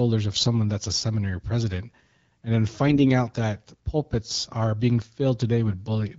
shoulders of someone that's a seminary president. And then finding out that pulpits are being filled today with bully,